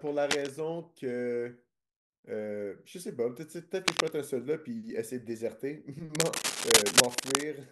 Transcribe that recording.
pour la raison que, euh, je sais pas, peut-être peut-être que je peux être un soldat puis essayer de déserter, m'en- euh, m'enfuir